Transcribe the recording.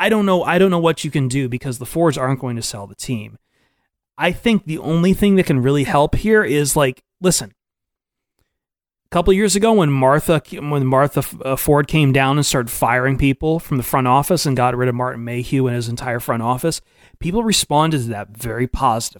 I don't know. I don't know what you can do because the Fords aren't going to sell the team. I think the only thing that can really help here is like, listen. A couple years ago, when Martha when Martha uh, Ford came down and started firing people from the front office and got rid of Martin Mayhew and his entire front office, people responded to that very positively.